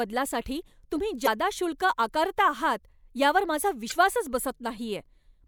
बदलासाठी तुम्ही जादा शुल्क आकारता आहात यावर माझा विश्वासच बसत नाहीय.